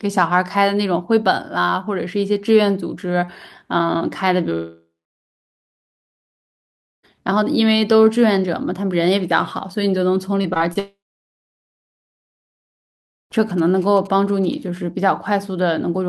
给小孩儿开的那种绘本啦，或者是一些志愿组织，嗯，开的，比如然后因为都是志愿者嘛，他们人也比较好，所以你就能从里边儿交这可能能够帮助你就是比较快速的能够